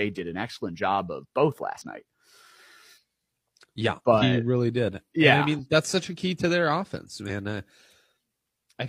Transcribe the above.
did an excellent job of both last night. Yeah, but, he really did. Yeah, and I mean that's such a key to their offense, man. Uh, I